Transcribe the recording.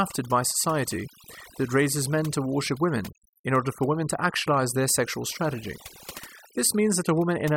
crafted by society that raises men to worship women in order for women to actualize their sexual strategy. This means that a woman in